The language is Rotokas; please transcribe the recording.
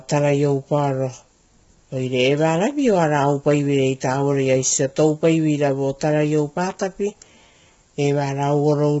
tarai oupaoro. Oire evaravi oara oupaiveira oisio osia toupaiveira vo tarai oupa tapi, uva evara ouoro